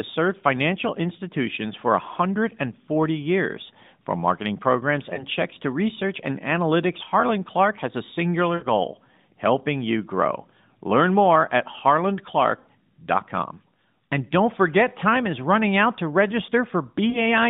served financial institutions for 140 years. From marketing programs and checks to research and analytics, Harland Clarke has a singular goal helping you grow. Learn more at harlandclarke.com. And don't forget, time is running out to register for BAI